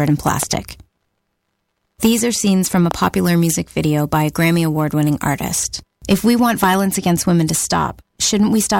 in plastic. These are scenes from a popular music video by a Grammy Award winning artist. If we want violence against women to stop, shouldn't we stop